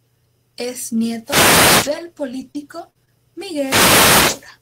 Es nieto del político Miguel Maura.